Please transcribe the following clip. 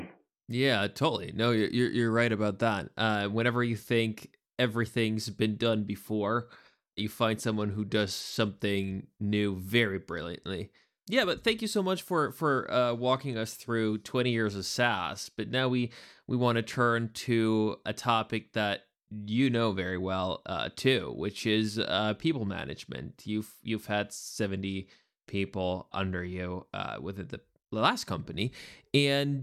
Yeah, totally. No, you're you're right about that. Uh, whenever you think everything's been done before, you find someone who does something new very brilliantly. Yeah, but thank you so much for for uh, walking us through 20 years of SaaS. But now we we want to turn to a topic that you know very well uh, too, which is uh, people management. You've you've had 70 people under you uh, within the last company, and